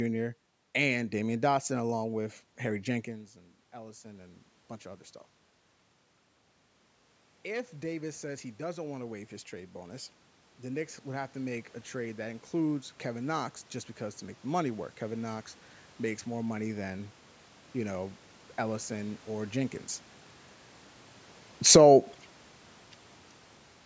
Jr., and Damyean Dotson, along with Harry Jenkins and Ellenson and a bunch of other stuff. If Davis says he doesn't want to waive his trade bonus, the Knicks would have to make a trade that includes Kevin Knox just because to make the money work. Kevin Knox makes more money than, you know, Ellenson or Jenkins. So